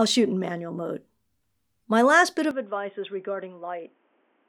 I'll shoot in manual mode. My last bit of advice is regarding light.